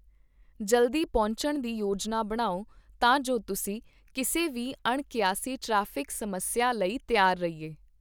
ਜਲਦੀ ਪਹੁੰਚਣ ਦੀ ਯੋਜਨਾ ਬਣਾਓ, ਤਾਂ ਜੋ ਤੁਸੀਂ ਕਿਸੇ ਵੀ ਅਣਕਿਆਸੀ ਟ੍ਰੈਫਿਕ ਸਮੱਸਿਆ ਲਈ ਤਿਆਰ ਰਹੀਏ।